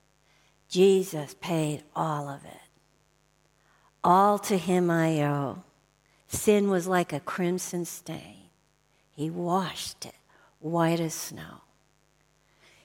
Jesus paid all of it. All to him I owe. Sin was like a crimson stain. He washed it white as snow.